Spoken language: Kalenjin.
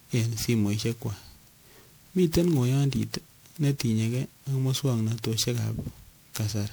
en simoishek kwak. Miten ng'oyondit ne tinye ge ak muswoknatosiek ab kasari